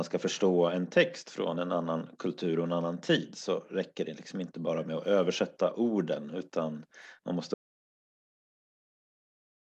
ska förstå en text från en annan kultur och en annan tid så räcker det liksom inte bara med att översätta orden utan man måste i